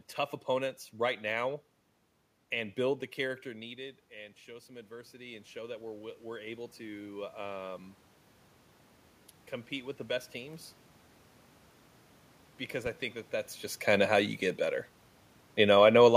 tough opponents right now and build the character needed and show some adversity and show that we're we're able to um, compete with the best teams because I think that that's just kind of how you get better. You know, I know a